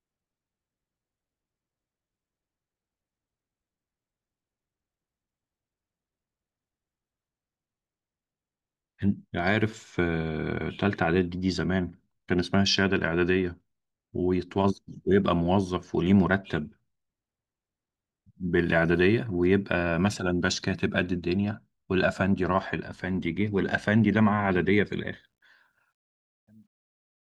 إن- عارف آه، تالتة إعدادي دي زمان كان اسمها الشهادة الإعدادية ويتوظف ويبقى موظف وليه مرتب بالإعدادية ويبقى مثلا باش كاتب قد الدنيا والأفندي راح الأفندي جه والأفندي ده معاه إعدادية في الآخر كان